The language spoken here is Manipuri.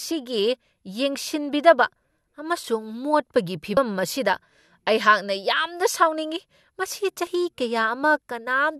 ꯑꯁꯤꯒꯤ ꯌꯦꯡꯁꯤꯟꯕꯤꯗꯕ ꯑꯃꯁꯨꯡ ꯃꯣꯠꯄꯒꯤ ꯐꯤꯕꯝ ꯑꯁꯤꯗ ꯑꯩꯍꯥꯛꯅ ꯌꯥꯝꯅ ꯁꯥꯎꯅꯤꯡꯉꯤ ꯫ ꯃꯁꯤ ꯆꯍꯤ ꯀꯌꯥ ꯑꯃ ꯀꯅꯥꯝꯇꯅ